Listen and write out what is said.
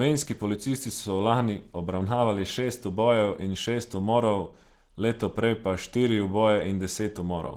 Slovenski policisti so lani obravnavali šest ubojev in šest umorov, leto prej pa štiri uboje in deset umorov.